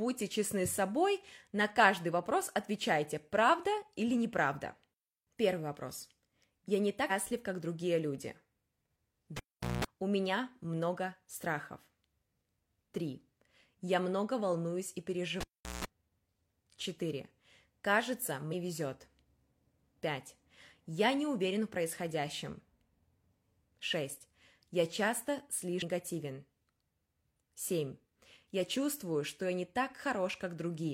будьте честны с собой, на каждый вопрос отвечайте «правда» или «неправда». Первый вопрос. Я не так счастлив, как другие люди. У меня много страхов. Три. Я много волнуюсь и переживаю. Четыре. Кажется, мне не везет. 5. Я не уверен в происходящем. 6. Я часто слишком негативен. 7. Я чувствую, что я не так хорош, как другие.